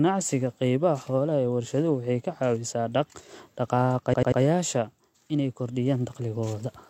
ganacsiga qaybaha xoolaha ee warshaduhu waxay ka caawisaa dhaq-dhaqaaqayaasha inay kordhiyaan dakhligooda.